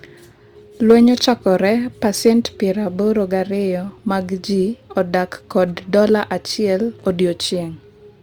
lweny ochakore pasent piero aboro gi ariyo mag jii odak kod dola achiel odiochieng'